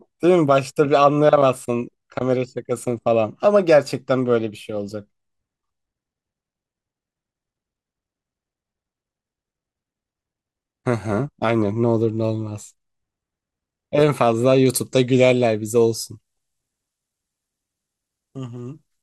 Değil mi? Başta bir anlayamazsın kamera şakasını falan. Ama gerçekten böyle bir şey olacak. Hı hı. Aynen ne olur ne olmaz. En fazla YouTube'da gülerler bize olsun. Hı hı.